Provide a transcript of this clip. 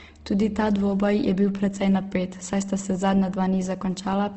Tudi ta dvoboj je bil precej napet, saj sta se zadnja dva niza končala